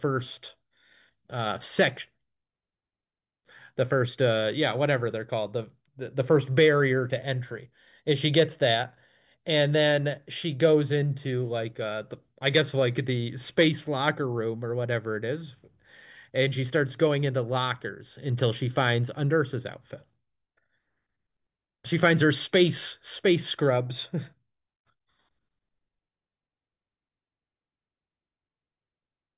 first uh sec the first uh yeah whatever they're called the, the the first barrier to entry and she gets that and then she goes into like uh the, I guess like the space locker room or whatever it is and she starts going into lockers until she finds a nurse's outfit she finds her space space scrubs